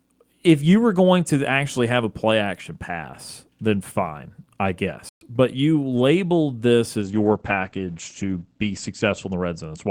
if you were going to actually have a play action pass, then fine. I guess. But you labeled this as your package to be successful in the red zone. That's